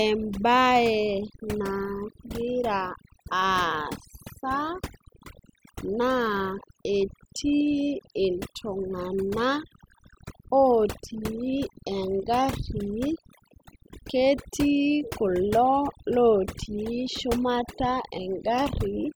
ebae nagira aasa, naa etii iltung'anak, otii egarri, ketii kulo lotii shumata egarri,